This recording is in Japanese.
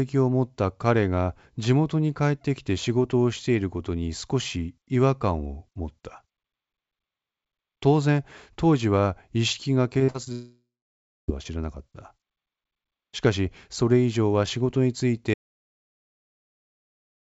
歴を持った彼が地元に帰ってきて仕事をしていることに少し違和感を持った。当然、当時は一色が警察は知らなかった。しかし、それ以上は仕事について